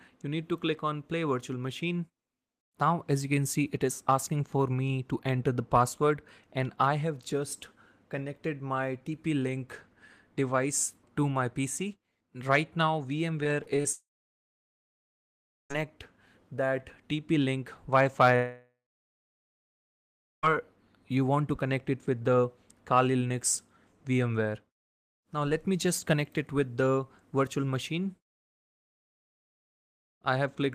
you need to click on play virtual machine. Now as you can see, it is asking for me to enter the password and I have just connected my TP-Link device to my PC. Right now VMware is connect that TP-Link Wi-Fi or you want to connect it with the Kali Linux VMware. Now let me just connect it with the virtual machine. I have clicked